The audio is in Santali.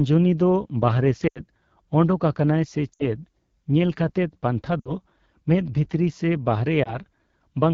ᱟᱧᱡᱚᱱᱤ ᱫᱚ ᱵᱟᱦᱨᱮ ᱥᱮᱫ ᱟᱰᱳᱠ ᱟᱠᱟᱱᱟ ᱥᱮ ᱪᱮᱫ ᱧᱮᱞ ᱠᱟᱛᱮᱫ ᱯᱟᱱᱛᱷᱟ ᱢᱮᱫ ᱵᱷᱤᱛᱨᱤ ᱥᱮ ᱵᱟᱦᱨᱮ ᱟᱨ